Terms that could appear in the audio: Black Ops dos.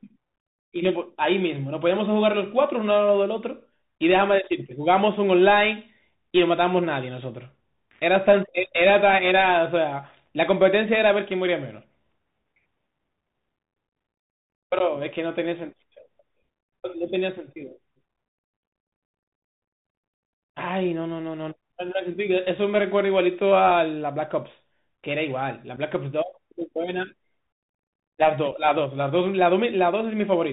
y no, po- ahí mismo, nos poníamos a jugar los cuatro, uno al lado del otro. Y déjame decirte, jugamos un online y no matamos nadie nosotros. Era tan, era tan- era, o sea, la competencia era ver quién moría menos. Pero es que no tenía sentido, no tenía sentido. Ay, no, no, no, no, no, no tenía sentido. Eso me recuerda igualito a la Black Ops, que era igual. La Black Ops dos muy buena. Las dos, las dos, las dos, la dos, mi- la dos es mi favorita.